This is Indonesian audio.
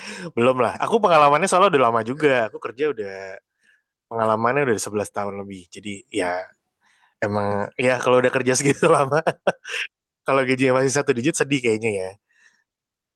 belum lah. Aku pengalamannya soalnya udah lama juga. Aku kerja udah pengalamannya udah 11 tahun lebih. Jadi ya emang ya kalau udah kerja segitu lama, kalau gajinya masih satu digit sedih kayaknya ya.